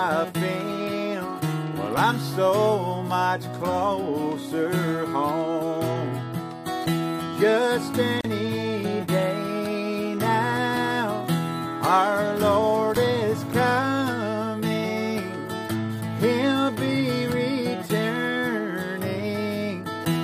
I feel, well, I'm so much closer home. Just any day now, our be returning